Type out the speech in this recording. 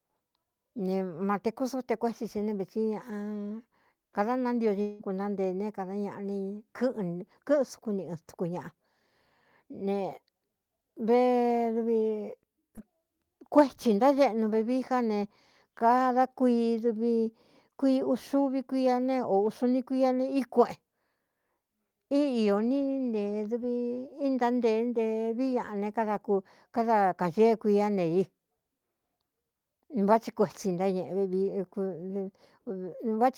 ne mate kúsute kuétsi si ne vetsi ñaꞌa kada naántio i kuna ntee ne kada ñaꞌa n kɨ́ꞌɨn kɨ́ꞌɨn sukún ni ꞌɨ tuku ñaꞌa ne vedvi kuétsī ntádeꞌnu vevií já ne kada kuii duvi kuii uxuvi kuia ne ō ūꞌxu ni kuia ne íkueꞌen í īō ní ntee duvi íntánteé nte vií ñaꞌa ne káda ku káda kāñee kuiá ne i vá kts ꞌvá